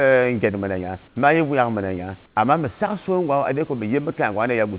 ngyat mina nya? Ma yep wuyak mina nya? Ama mi sak soi gwa yadei mi yipmi kaya gom gwana yadei ko gwisi